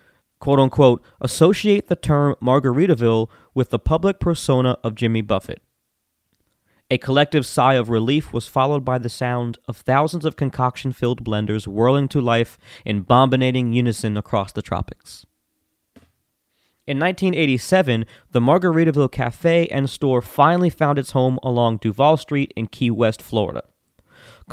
quote unquote, associate the term Margaritaville with the public persona of Jimmy Buffett. A collective sigh of relief was followed by the sound of thousands of concoction filled blenders whirling to life in bombinating unison across the tropics. In 1987, the Margaritaville Cafe and store finally found its home along Duval Street in Key West, Florida,